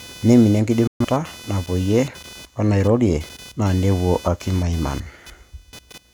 Neiminie enkidimata napoyie wenairorie na nepwo aki maiman.